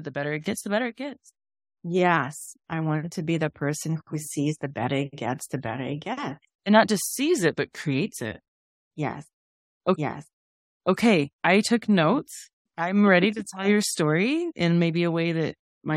the better it gets, the better it gets? Yes, I wanted to be the person who sees the better gets, the better it gets. And not just sees it, but creates it. Yes. Okay, I took notes. I'm mm-hmm. ready to tell your story in maybe a way that might